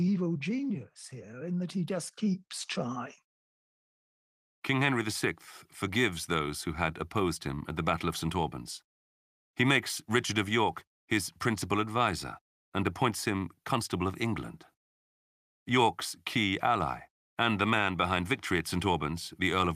evil genius here in that he just keeps trying King Henry VI forgives those who had opposed him at the Battle of St. Albans. He makes Richard of York his principal adviser and appoints him Constable of England. York's key ally, and the man behind victory at St. Albans, the Earl of